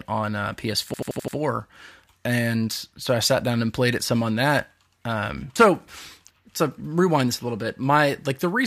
on uh, PS4, and so I sat down and played it some on that. Um, so to rewind this a little bit, my like the reason